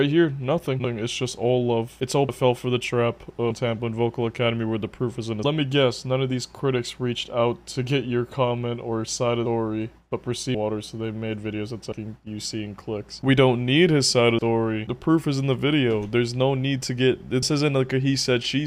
here, nothing. Nothing. It's just all love. It's all fell for the trap of Tamplin Vocal Academy where the proof is in it. Let me guess, none of these critics reached out to get your comment or side of story, but perceived water, so they made videos attacking UC and clicks. We don't need his side of story. The proof is in the video. There's no need to get- this isn't like a he said, she